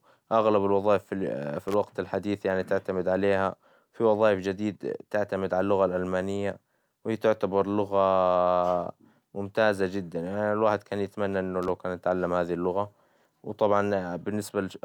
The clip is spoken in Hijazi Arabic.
أغلب الوظائف في الوقت الحديث يعني تعتمد عليها، في وظائف جديد تعتمد على اللغة الألمانية، وهي تعتبر لغة ممتازة جدا يعني الواحد كان يتمنى إنه لو كان نتعلم هذي اللغة، وطبعاً بالنسبة ل